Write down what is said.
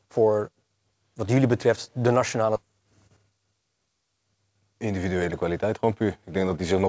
voor, wat jullie betreft, de nationale individuele kwaliteit gewoon puur. Ik denk dat hij zich nog